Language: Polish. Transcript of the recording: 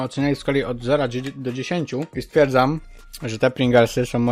oceniali w skali od 0 do 10 i stwierdzam, że te Pringlesy są